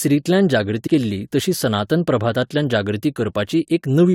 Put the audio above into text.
केसरींतल्यान जागृती केल्ली तशी सनातन प्रभातांतल्यान जागृती करपाची एक नवी